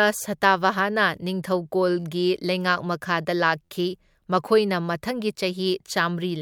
ꯁꯇꯥꯕꯍꯥꯅꯥ ꯅꯤꯡꯊꯧꯀꯣꯜꯒꯤ ꯂꯩꯉꯥꯛ ꯃꯈꯥꯗ ꯂꯥꯛꯈꯤ, ꯃꯈꯣꯏꯅ ꯃꯊꯪꯒꯤ ꯆꯍꯤ ꯆꯥꯝꯃꯔꯤ